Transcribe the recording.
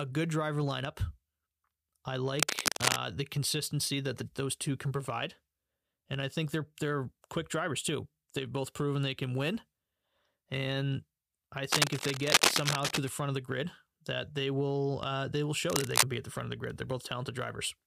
a good driver lineup. I like uh, the consistency that the, those two can provide, and I think they're they're quick drivers too. They've both proven they can win, and I think if they get somehow to the front of the grid, that they will uh, they will show that they can be at the front of the grid. They're both talented drivers.